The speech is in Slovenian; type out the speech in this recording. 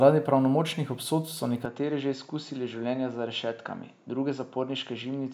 Zaradi pravnomočnih obsodb so nekateri že izkusili življenje za rešetkami, druge zaporniške žimnice